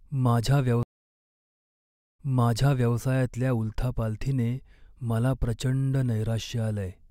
माझ्या व्यवसायातल्या उलथापालथीने मला प्रचंड नैराश्य आलंय.